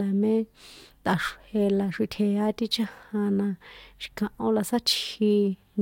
la mé ṭꞌaxrje la xritjeyá ti chájan na xi̱kahó la sátji